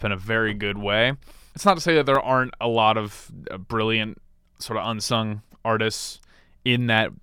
in a very good way. It's not to say that there aren't a lot of uh, brilliant, sort of unsung artists in that